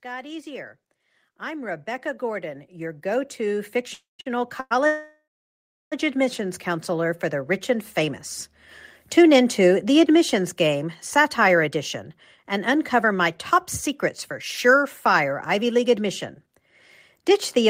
got easier. I'm Rebecca Gordon, your go to fictional college admissions counselor for the rich and famous. Tune into The Admissions Game Satire Edition and uncover my top secrets for surefire Ivy League admission. Ditch the